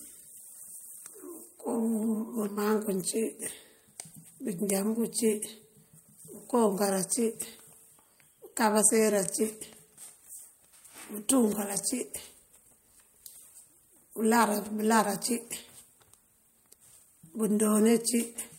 mënko bëmankúm cí, bënjabú cí, bëkoonkar ací, bëkabaseerá ací, mënţúunkal ací, uláara, bëláara ací, bëndoone cí